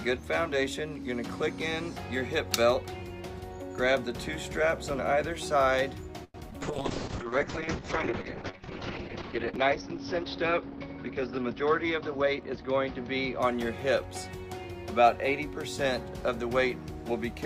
good foundation. You're gonna click in your hip belt, grab the two straps on either side and pull directly in front of you. Get it nice and cinched up because the majority of the weight is going to be on your hips. About 80% of the weight will be